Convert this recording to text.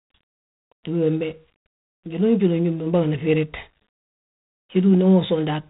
Tíw wembe, njaloo njali unñóbni we mbagina fiirid, njédwi unan wosa undaatu,